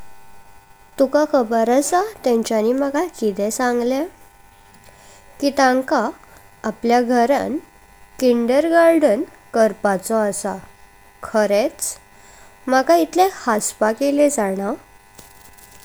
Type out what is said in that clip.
तुका खबर असा तेंचाणी म्हाका किते संगले? कि तंका आपल्या घरण किंडरगार्टन करपाचो असा। खरेच? म्हाका इटलें हसपाक येले जाणां।